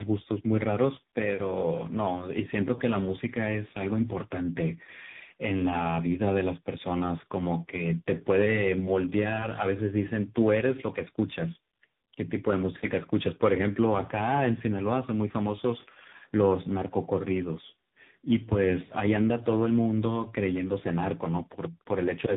gustos muy raros, pero no, y siento que la música es algo importante en la vida de las personas, como que te puede moldear. A veces dicen, tú eres lo que escuchas. ¿Qué tipo de música escuchas? Por ejemplo, acá en Sinaloa son muy famosos los narcocorridos. Y pues ahí anda todo el mundo creyéndose narco, ¿no? Por, por el hecho de